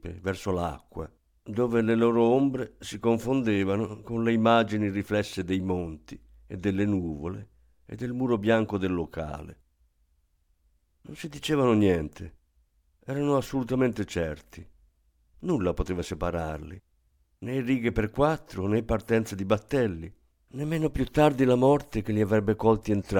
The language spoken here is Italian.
verso l'acqua, dove le loro ombre si confondevano con le immagini riflesse dei monti e delle nuvole e del muro bianco del locale. Non si dicevano niente, erano assolutamente certi. Nulla poteva separarli, né righe per quattro né partenze di battelli, nemmeno più tardi la morte che li avrebbe colti